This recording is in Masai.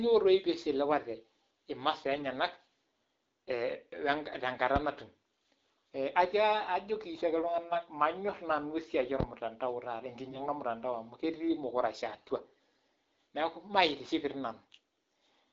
kelo ake neishiliwa imasaa enye. Ore sababu na ketii esiai emukurasho aashu loopeny